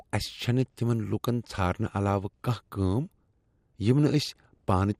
اَسِہ چَھنہٕ تِمن لوکَن ژھارنہٕ علاوٕ کانٛہہ کٲم یِم نہٕ ٲسۍ پانہٕ